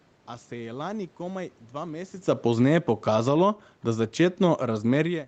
A se je lani komaj dva meseca pozneje pokazalo, da začetno razmerje